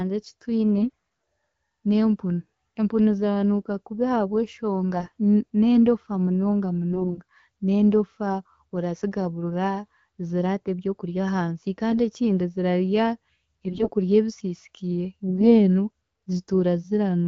ekitwine n'empunu. Empunu ziranuuka kubi habw'enshonga ni n'endofa munonga munonga, n'endofa, orazigaburira, ziraata ebyokurya ahansi, kandi ekindi zirarya ebyokurya ebisiisikiire mbwenu zituura ziranuuka